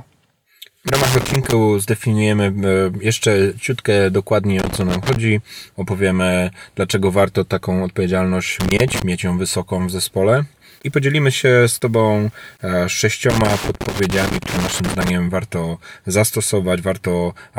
W ramach odcinka zdefiniujemy e, jeszcze ciutkę dokładniej o co nam chodzi. Opowiemy, dlaczego warto taką odpowiedzialność mieć, mieć ją wysoką w zespole. I podzielimy się z Tobą e, sześcioma podpowiedziami, które naszym zdaniem warto zastosować, warto